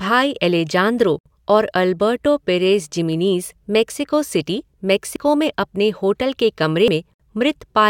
भाई एलेजांद्रो और Alberto Perez Jimenez Mexico City, Mexico में अपने होटल के कमरे में मृत पाए